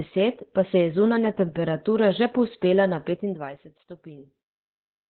deset, pa se je zunanja temperatura že povzpela nad petindvajset stopinj.